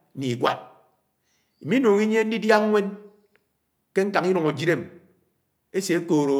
ne ịgwa. Iminung inyie ñdidia ñwen ke nkáng ilúng ajid esekood